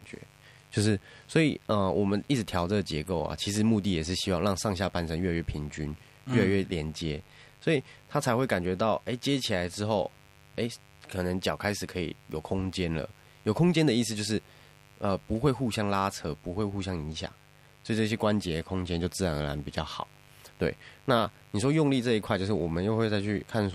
觉，就是所以呃，我们一直调这个结构啊，其实目的也是希望让上下半身越来越平均，越来越连接，所以他才会感觉到，哎，接起来之后，哎，可能脚开始可以有空间了。有空间的意思就是，呃，不会互相拉扯，不会互相影响，所以这些关节空间就自然而然比较好。对，那你说用力这一块，就是我们又会再去看